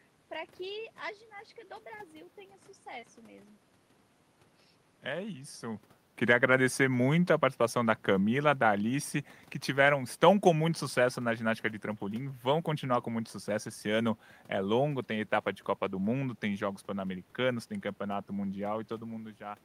para que a ginástica do Brasil tenha sucesso mesmo. É isso. Queria agradecer muito a participação da Camila, da Alice, que tiveram, estão com muito sucesso na ginástica de trampolim, vão continuar com muito sucesso. Esse ano é longo, tem etapa de Copa do Mundo, tem Jogos Pan-Americanos, tem Campeonato Mundial e todo mundo já